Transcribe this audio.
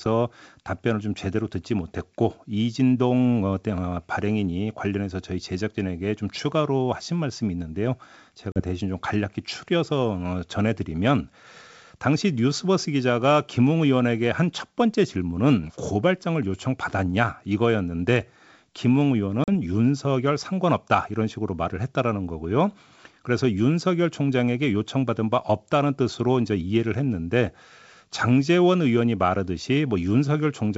그래서 답변을 좀 제대로 듣지 못했고 이진동 어, 어, 발행인이 관련해서 저희 제작진에게 좀 추가로 하신 말씀이 있는데요. 제가 대신 좀 간략히 추려서 전해드리면 당시 뉴스버스 기자가 김웅 의원에게 한 첫 번째 질문은 고발장을 요청받았냐 이거였는데 김웅 의원은 윤석열 상관없다 이런 식으로 말을 했다라는 거고요. 그래서 윤석열 총장에게 요청받은 바 없다는 뜻으로 이제 이해를 했는데 장재원 의원이 말하듯이 뭐 윤석열